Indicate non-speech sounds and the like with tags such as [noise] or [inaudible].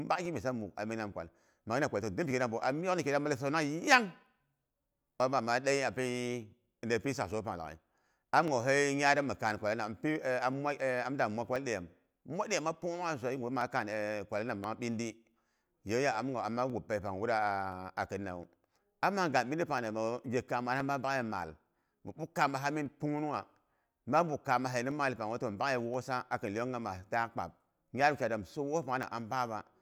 bak gi myisa mi dangmina kwal. Toh mat nghanyin kwal toh zhonkighira buk am myokni kigira malit sonongh 'yang. Au pangma dei, ma dei ade pi sak soi pang kadei laghai. Am hei nyara mi kann kwala nam, am da mwa kwal dyem, mwa dyema [unintelligible] sosai ngwu ma makaan kwalanam mang ɗindɨi yayewa ya ama wop peipang wura a khinawu ama gaan ɓindiɨ pang namewu ye kamama ma bakyei maal, mi ɓuk kamaha min pungnungha. Ma buk ka ma pangye min maalu toh, mi bakye whosa a kin iyon ngimas taak kpab, nyar wukyai da mi san whos pangha nam am baaba.